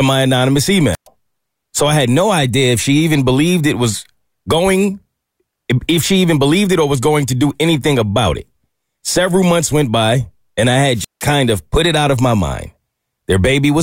my anonymous email. So I had no idea if she even believed it was going, if she even believed it or was going to do anything about it. Several months went by, and I had kind of put it out of my mind. Their baby was